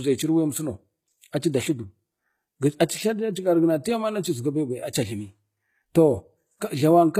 wuni i irwen suno na aci datledu, aci garginatu yauman aci izga bem-bem aci ajlumu, toh